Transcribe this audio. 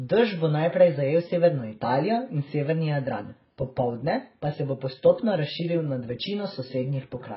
Dež bo najprej zajel severno Italijo in severni Jadran, popoldne pa se bo postopno razširil nad večino sosednjih